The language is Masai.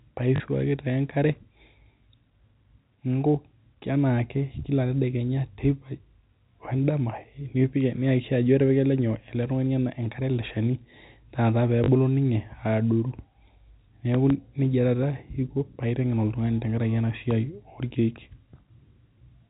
paisuaki taa enkare ninko kenaake kia tedakenya teipa wendam nipi niyakikisha ajo etipika ele nyoo ele tung'ani enkare ele shani taata pebulu ninye aadoru niaku nejia taata aiko paiteng'en oltung'ani tenkaraki ena siai orkiek.